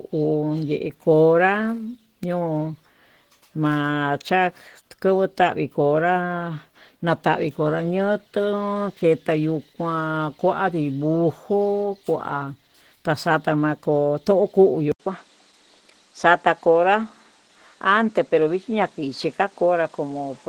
uun yee konrá ño'o macha ño'o tavii konrá natavii konráño'o to'o keta yuu kuan kua dibujó kuan maxata ma'a koto kuyuu kuan xata konrá, nate pero vichiña konrá como